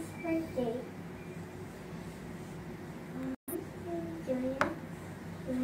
birthday, her day.